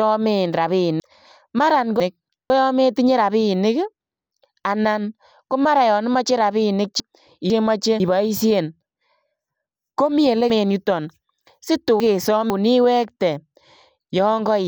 sameen rapinik mara ko yaan metinyei rapinik anan ko mara yaan imache rapinik che machei ibaisheen ko Mii elekesameen yutoon situun iwektei Yoon